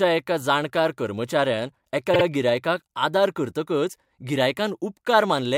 एका जाणकार कर्मचाऱ्यान एका गिरायकाक आदार करतकच गिरायकान उपकार मानलें